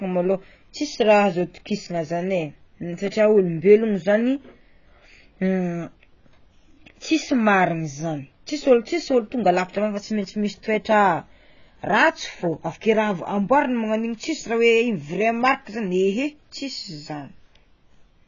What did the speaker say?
malôha tsisy raha atokisana zany satria o olombelogno zany tsisy mariny zany tsisy olo tsisy olo tonga lafatra zany fa tsy maintsy misy toetra ratsy fô avakeo raha amboarina magnan'igny tsisy raha hoe ino vrai marika zany ehe tsisy zany.